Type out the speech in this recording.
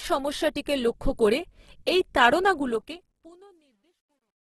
সমস্যাটিকে লক্ষ্য করে এই তাড়নাগুলোকে পুনঃনির্দেশ করুন।